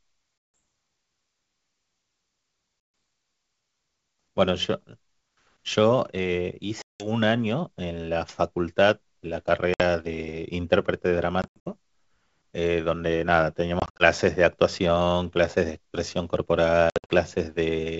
Bueno, yo, yo eh, hice un año en la facultad, la carrera de intérprete dramático, eh, donde nada, teníamos clases de actuación, clases de expresión corporal, clases de